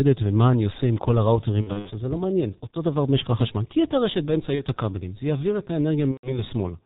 ומה אני עושה עם כל הראוטרים באמצע, זה לא מעניין. אותו דבר במשק החשמל. תהיה את הרשת, באמצע יהיו את הכבלים, זה יעביר את האנרגיה לשמאל,